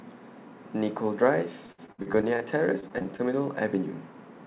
Nicoll Drive Begonia Terrace and Terminal Avenue